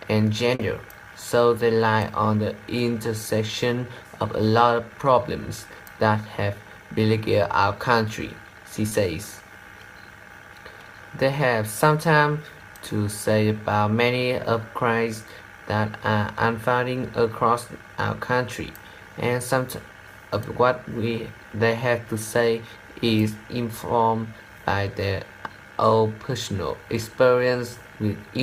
and gender, so they lie on the intersection of a lot of problems that have beleaguered our country, she says. They have sometimes to say about many of Christ's that are unfolding across our country, and some of what we they have to say is informed by their own personal experience with